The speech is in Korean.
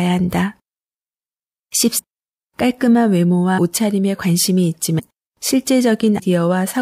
한다. 13. 깔끔한 외모와 옷차림에 관심이 있지만 실제적인 아이디어와